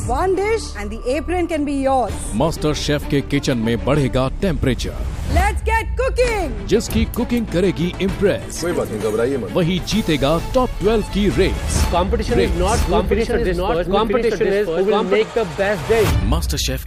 one dish, and the apron can be yours. Master chef के kitchen में बढ़ेगा temperature let's get cooking जिसकी cooking करेगी impress कोई बात नहीं घबराइए मत वही जीतेगा टॉप 12 की race competition is not who finish the dish first competition is who will make the best dish master chef